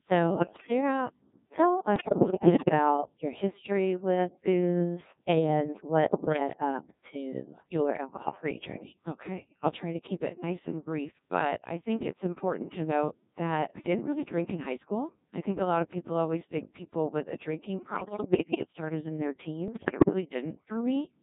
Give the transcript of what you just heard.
So, Sara Tell us a little bit about your history with booze and what led up to your alcohol free journey. Okay. I'll try to keep it nice and brief, but I think it's important to note that I didn't really drink in high school. I think a lot of people always think people with a drinking problem, maybe it started in their teens, but it really didn't for me.